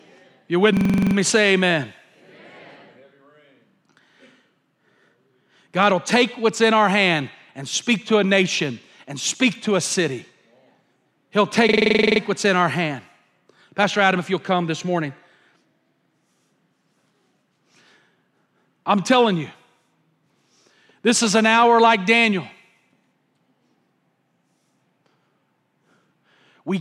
you're with me, say amen. God will take what's in our hand and speak to a nation and speak to a city. He'll take what's in our hand. Pastor Adam, if you'll come this morning, I'm telling you, this is an hour like Daniel. We